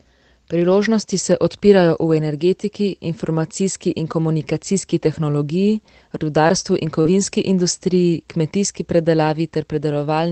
Priložnosti se odpirajo v energetiki, informacijski in komunikacijski tehnologi, rudarstvu in kovinski industriji, kmetijski predelavi ter predelovalnih